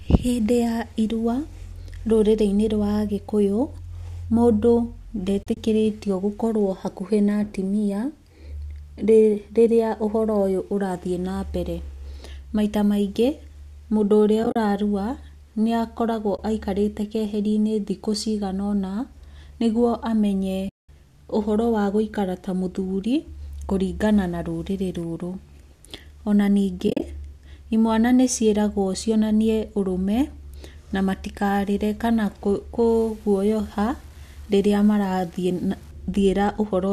Hĩndĩ ya irua rũrĩrĩ-inĩ rwa agĩkũyũ, mũndũ ndetĩkĩrĩtio gũkorwo hakũhĩ na atimĩa rĩrĩa ũhoro ũyũ ũrathiĩ na mbere. Maita maingĩ mũndũ ũrĩa ũrarua nĩ akoragwo aikarĩte keherinĩ thikũ cigana ũna, nĩguo amenye ũhoro wa gũikara ta mũthuri kũringana na rũrĩrĩ rũrũ. Ona ningĩ, imwana nĩciĩragwo cionanie ũrũme na matikarĩre kana kũguoyoha rĩrĩa marathiĩra ũhoro